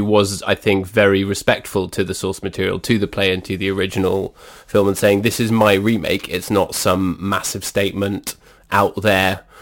was, I think, very respectful to the source material, to the play, and to the original film, and saying, This is my remake. It's not some massive statement out there